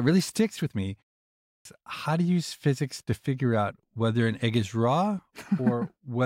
really sticks with me is how to use physics to figure out whether an egg is raw or whether